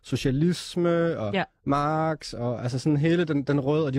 socialisme og ja. Marx, og altså sådan hele den, den røde og de